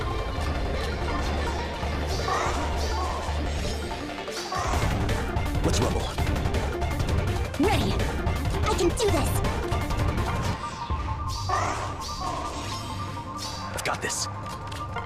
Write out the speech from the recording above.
Let's Ready! I can do this! I've got this.